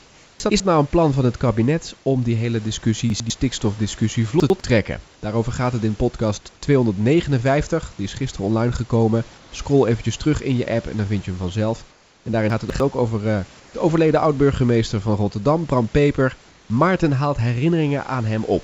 Is dat nou een plan van het kabinet om die hele discussie, die stikstofdiscussie, vlot te trekken? Daarover gaat het in podcast 259, die is gisteren online gekomen. Scroll eventjes terug in je app en dan vind je hem vanzelf. En daarin gaat het ook over eh, de overleden oud-burgemeester van Rotterdam, Bram Peper. Maarten haalt herinneringen aan hem op